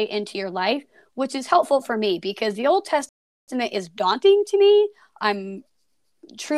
it into your life which is helpful for me because the Old Testament is daunting to me. I'm